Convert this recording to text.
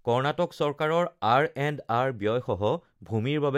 কৰ্ণাটক চৰকাৰৰ আৰএণ্ডআৰ ব্যয়সহ ভূমিৰ বাবে